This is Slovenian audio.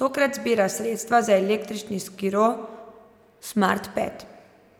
Tokrat zbira sredstva za električni skiro Smart Ped.